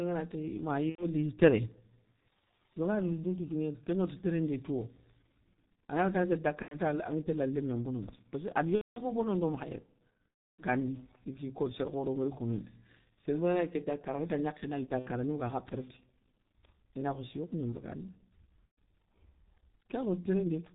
nganati i mah iy mouliy téréné, dionŋadi idounte dounŋéné, kéndi onta téréndé touwo, angana tanŋa télé dakarou, inatanŋe téla lémé mbonondi, passkeu ade bonondi o makha yéré gani igui kono sér khoro ngari konŋi nda. Sér bé ganagni télé dakarou angata gnakhé nali dakarou, ane mouka kha perdi, ina khossi yokini mbagandi, kéyani onti téréndé tou,